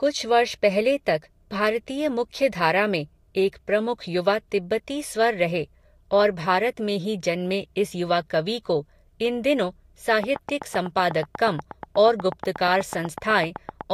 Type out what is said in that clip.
कुछ वर्ष पहले तक, भारतीय मुख्यधारा में, एक प्रमुख युवा तिब्बती स्वर रहे, और भारत में ही जन्मे इस युवा कवि को, इन दिनों, साहित्यिक संपादक कम, और गुप्तकार संस्थाएं,